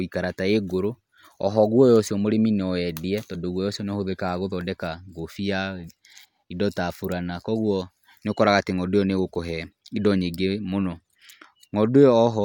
gũikara ta ĩĩ ngũrũ. O ho guoya ũcio mũrĩmi no endie tondũ guoya ũcio nĩ ũhũthĩkaga gũthondeka ngũbia, indo ta burana. Koguo nĩ ũkoraga atĩ ng'ondu ĩyo nĩ ĩgũkũhe indo nyingĩ mũno. Ng'ondu ĩyo o ho